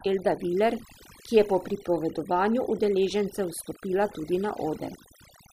Elda Viler, ki je po pripovedovanju udeležencev stopila tudi na oder.